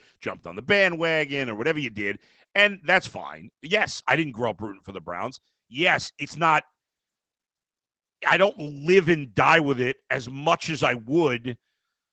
jumped on the bandwagon or whatever you did. And that's fine. Yes, I didn't grow up rooting for the Browns. Yes, it's not, I don't live and die with it as much as I would